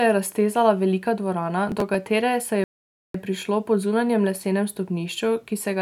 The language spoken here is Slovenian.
je raztezala velika dvorana, do katere se je prišlo po zunanjem lesenem stopnišču, ki se